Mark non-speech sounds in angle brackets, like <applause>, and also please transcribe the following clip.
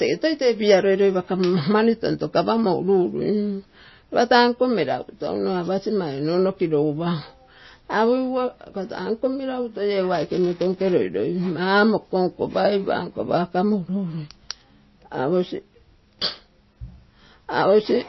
tege toi tege beer loiroipakamo mani tontakamo uruunii. Ropa tanko meragu touno apasi. mai onoono kirogupa, apogiguo ako tanko meragu toi ego aikee imotoinke loiloipem. Mamoko nko pai panko <unintelligible> aposi <noise> aposi